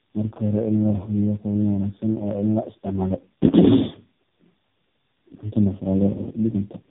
Marka hore, si loo hubiyo quudin wanaagsan, waa in la isticmaalo cunto nafaqo leh oo u dhiganta